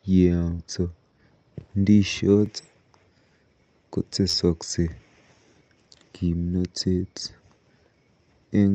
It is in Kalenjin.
Yeam chito ndisiot kotesoksei kimnoteet eng